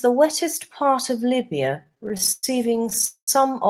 the wettest part of Libya, receiving some